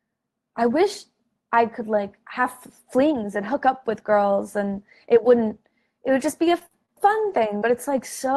I wish I could like have flings and hook up with girls, and it wouldn't. It would just be a fun thing, but it's like